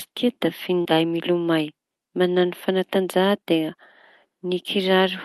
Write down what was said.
basikety da finday milomay mañano fañatanjahan-teña. Ny kiraro